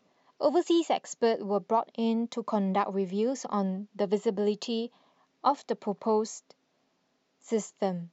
overseas experts were brought in to conduct reviews on the feasibility of the proposed system